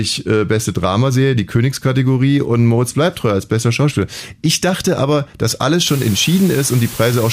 äh, beste Dramaserie, die Königskategorie und Moritz bleibt treu als bester Schauspieler. Ich dachte aber, dass alles schon entschieden ist und die Preise auch